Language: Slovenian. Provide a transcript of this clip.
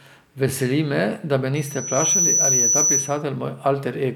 Veseli me, da me niste vprašali, ali je ta pisatelj moj alter